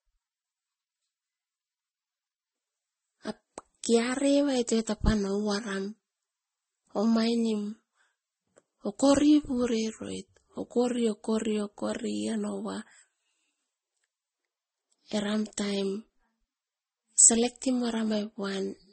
kirevait oit apan ou aram omainim okoripure roit, okori, okori nanoa eram taim select timu ara mait